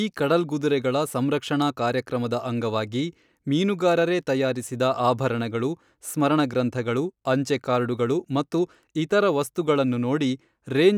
ಕಡಲ್ಗುದುರೆಗಳ ಸಂರಕ್ಷಣಾ ಕಾರ್ಯಕ್ರಮದ ಅಂಗವಾಗಿ, ಮೀನುಗಾರರೇ ತಯಾರಿಸಿದ ಆಭರಣಗಳು, ಸ್ಮರಣಗ್ರಂಥಗಳು, ಅಂಚೆ ಕಾರ್ಡುಗಳು, ಮತ್ತು ಇತರ ವಸ್ತುಗಳನ್ನು ನೋಡಿ